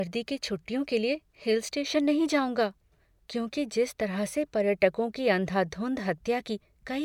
सर्दी की छुट्टियों के लिए हिल स्टेशन नहीं जाऊँगा, क्योंकि जिस तरह से पर्यटकों की अंधाधुंध हत्या की कई